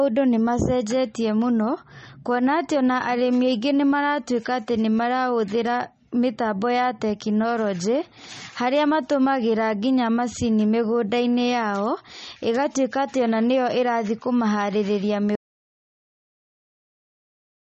nĩmacenjetie mũno kuona atĩ ona arĩmi aingĩ nĩmaratuĩka atĩ nĩmarahũthĩra mĩtambo ya tekinoronjĩ, harĩa matũmagĩra nginya macini mĩgũnda-inĩ yao, ĩgatuĩka atĩ ona nĩyo ĩrathiĩ kũmĩharĩrĩria